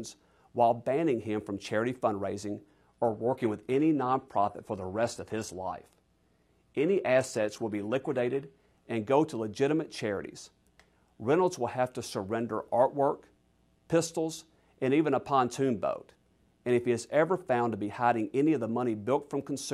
while banning him from charity fundraising or working with any nonprofit for the rest of his life. Any assets will be liquidated and go to legitimate charities. Reynolds will have to surrender artwork, pistols, and even a pontoon boat. And if he is ever found to be hiding any of the money built from